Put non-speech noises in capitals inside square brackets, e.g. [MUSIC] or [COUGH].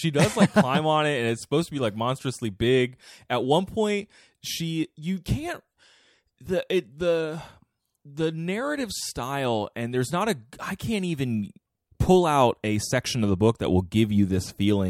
She does like [LAUGHS] climb on it, and it's supposed to be like monstrously big. At one point, she you can't the it, the the narrative style, and there's not a I can't even pull out a section of the book that will give you this feeling,